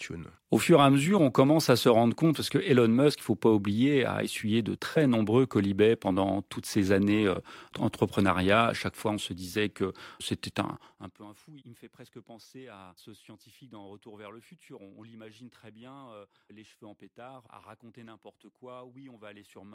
Fortune. Au fur et à mesure, on commence à se rendre compte, parce que Elon Musk, il faut pas oublier, a essuyé de très nombreux colibets pendant toutes ces années euh, d'entrepreneuriat. À chaque fois, on se disait que c'était un, un, peu un fou. Il me fait presque penser à ce scientifique dans Retour vers le futur. On, l'imagine très bien, euh, les cheveux en pétard, à raconter n'importe quoi. Oui, on va aller sur